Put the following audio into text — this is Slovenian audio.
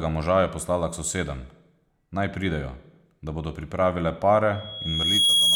moža je poslala k sosedam, naj pridejo, da bodo pripravile pare in mrliča za